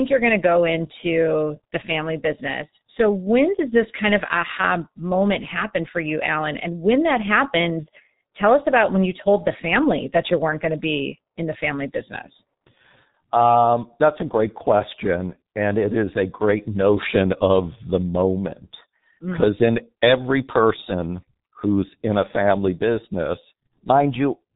you're going to go into the family business. So, when does this kind of aha moment happen for you, Alan? And when that happens, tell us about when you told the family that you weren't going to be in the family business? Um, that's a great question. And it is a great notion of the moment. Because mm in every person who's in a family business, mind you,